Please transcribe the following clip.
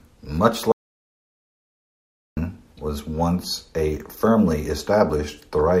Much Redden was once a firmly established, thriving